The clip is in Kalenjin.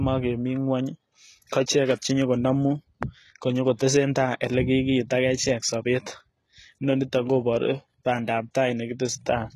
yemokemii ngwony ko icheket chenyokonomum konyo kotesentai ele kikiit ak echek sobet nenoniton koboruu pandap tai nekitesetai